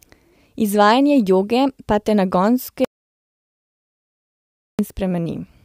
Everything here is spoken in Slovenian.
Izvajanje joge pa te nagonske ali spremeni.